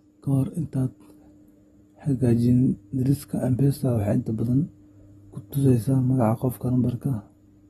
ka hor intaadan xaqiijin dirista. M-Pesa waxay inta badan ku tusaysaa magaca qofka lambarkaasi